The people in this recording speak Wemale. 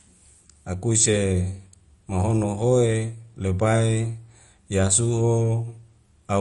akuise mahono hoe lepai yasuho